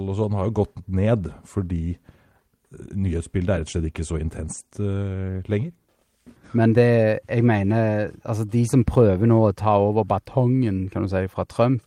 og sånn har jo gått ned fordi nyhetsbildet er rett og slett ikke så intenst uh, lenger. Men det jeg mener Altså, de som prøver nå å ta over batongen, kan du si, fra Trump,